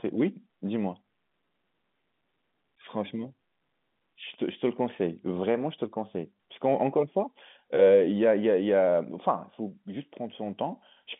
c'est. Oui, dis-moi. Franchement, je te, je te le conseille. Vraiment, je te le conseille. Parce qu'encore une fois, euh, il y a, il y a, il y a- Enfin, il faut juste prendre son temps. Je